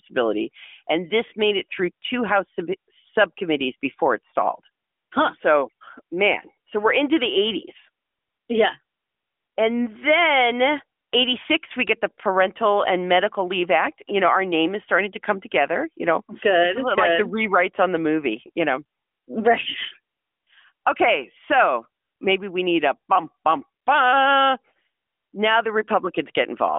disability. And this made it through two House sub- subcommittees before it stalled. Huh. So, man, so we're into the 80s. Yeah. And then 86, we get the Parental and Medical Leave Act. You know, our name is starting to come together. You know, good, good. like the rewrites on the movie. You know, right. Okay, so maybe we need a bump, bump, bump. Now the Republicans get involved